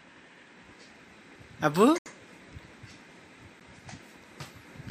আপু